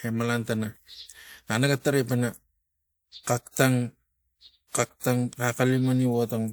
e malan tana naniu naga tavai pana xax tang xax tang axalinami vo tang